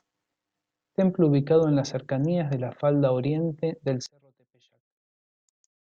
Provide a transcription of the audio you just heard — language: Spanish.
Templo ubicado en las cercanías de la falda oriente del cerro del Tepeyac.